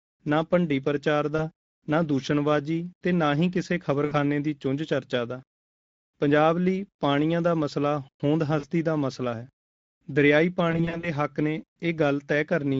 ਨਾ ਭੰਡੀ ਪ੍ਰਚਾਰ ਦਾ ਨਾ ਦੂਸ਼ਣਵਾਜੀ ਤੇ ਨਾ ਹੀ ਕਿਸੇ ਖਬਰਖਾਨੇ ਦੀ ਚੁੰਝ ਚਰਚਾ ਦਾ ਪੰਜਾਬ ਲਈ ਪਾਣੀਆਂ ਦਾ ਮਸਲਾ ਹੋਂਦ ਹਸਤੀ ਦਾ ਮਸਲਾ ਹੈ ਦਰਿਆਈ ਪਾਣੀਆਂ ਦੇ ਹੱਕ ਨੇ ਇਹ ਗੱਲ ਤੈਅ ਕਰਨੀ